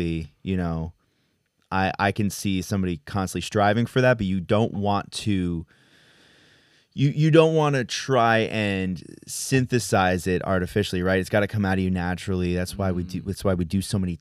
you know, I, I can see somebody constantly striving for that, but you don't want to you you don't want to try and synthesize it artificially, right? It's got to come out of you naturally. That's why we do. Mm-hmm. That's why we do so many